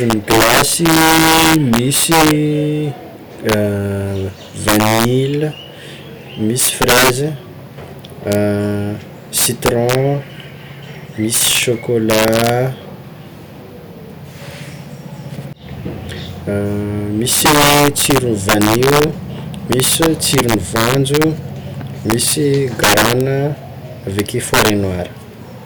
glasy misy: vanille, misy freze, citron, misy chocolat, misy tsirony vanio, misy tsirony voanjo, misy garana, aveke forret noir.